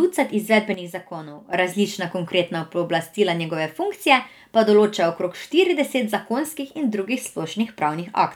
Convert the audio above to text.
ducat izvedbenih zakonov, različna konkretna pooblastila njegove funkcije pa določa okrog štirideset zakonskih in drugih splošnih pravnih